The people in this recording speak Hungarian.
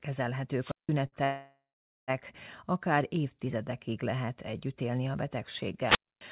kezelhetők tünetek, akár évtizedekig lehet együtt élni a betegséggel.